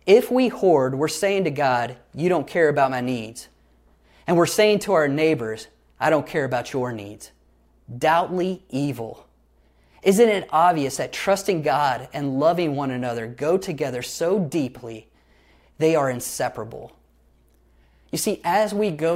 If we hoard, we're saying to God, You don't care about my needs. And we're saying to our neighbors, I don't care about your needs. Doubtly evil. Isn't it obvious that trusting God and loving one another go together so deeply, they are inseparable? You see, as we go